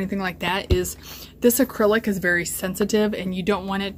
anything like that is this acrylic is very sensitive and you don't want it